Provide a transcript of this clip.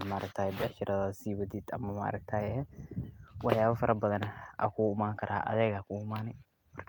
becshira aad sii wadid ama maaragtaye wax yaaba fara badan ayaa kugu Imaani karaa, adeeg ayaa kugu imaani, marka